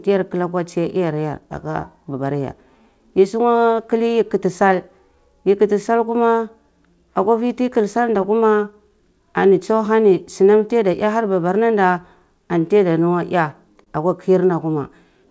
ti yar kala ahar iyar yar aka babar yar yi tsunwe kali yi kati sal yi kati sal kuma akwa vi tiyi kal sal nda kuma ani tsu ahani sunam tiyada yhe avi a har babarna da antiya da luhun ye ayi vi are harna